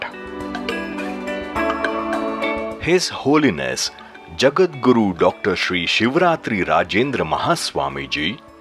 His Holiness Jagadguru Dr. Sri Shivaratri Rajendra Mahaswamiji,